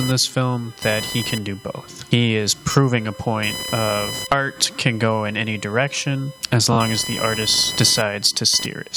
in this film that he can do both. He is proving a point of art can go in any direction as long as the artist decides to steer it.